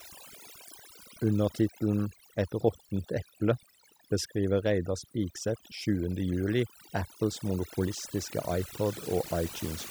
Under tittelen "Et råttent eple" beskriver Reidar Spigseth 7. juli Apples monopolistiske iPod- og